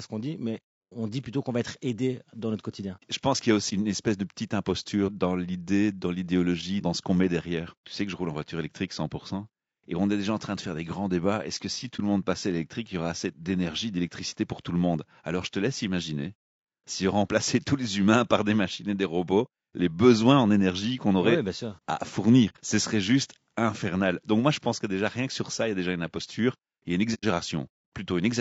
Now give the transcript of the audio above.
ce qu'on dit, mais on dit plutôt qu'on va être aidé dans notre quotidien. Je pense qu'il y a aussi une espèce de petite imposture dans l'idée, dans l'idéologie, dans ce qu'on met derrière. Tu sais que je roule en voiture électrique 100%. Et on est déjà en train de faire des grands débats. Est-ce que si tout le monde passait électrique, il y aura assez d'énergie, d'électricité pour tout le monde Alors je te laisse imaginer si on remplaçait tous les humains par des machines et des robots, les besoins en énergie qu'on aurait à fournir. Ce serait juste infernal. Donc moi je pense que déjà rien que sur ça, il y a déjà une imposture. Il y a une exagération, plutôt une